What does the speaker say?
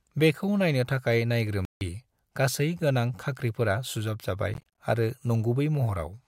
बेखौ नायनो थाखाय नायग्रोम दि गासै गोनां खाख्रिफोरा सुजाबजाबाय आरो नंगुबै महराव।